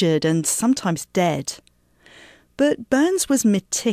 and sometimes dead. But Burns was meticulous